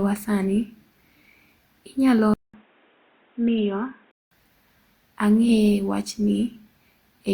sani. inyalo miyo ange wachni